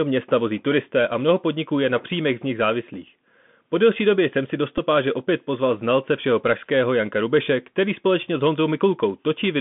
města vozí turisté a mnoho podniků je na příjmech z nich závislých. Po delší době jsem si do stopáže opět pozval znalce všeho pražského Janka Rubeše, který společně s Honzou Mikulkou točí